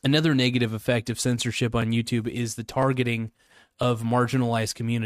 Another negative effect of censorship on YouTube is the targeting of marginalized